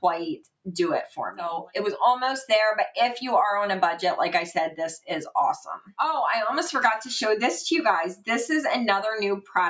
quite do it for me. So it was almost there, but if you are on a budget, like I said, this is awesome. Oh, I almost forgot to show this to you guys. This is another new product